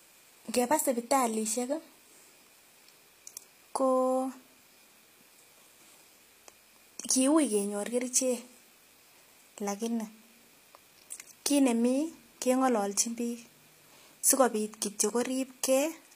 Ngeba sipitalisiek ih ko kiuui kenyor kerichek lakini kit nemii keng'ololji biik sikobit kityo koripgee